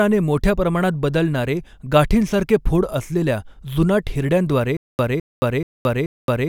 मोठ्या प्रमाणात बदलणारे गाठींसारखे फोड असलेल्या जुनाट हिरड्यांद्वारे